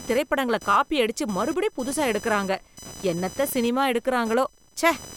திரைப்படங்கள copy அடிச்சு மறுபடியம் புதுசா எடுக்குறாங்க, என்னத்த சினிமா எடுக்குறாங்களோ, ச்சே.